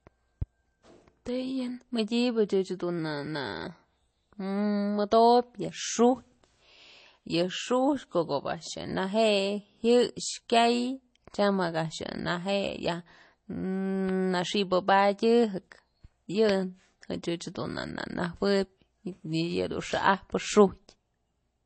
tëyën mëdyëbëch ëch dun na, na modobyë yë xujtyë, yë xujtyë ko'ok ob a'ax yë naje jyëx kyay tyamëk a'ax je'e naje'e naxipëbadyëjëk yë ëch dun na najuëbyë y yëdun xa'ajpë xujtyë.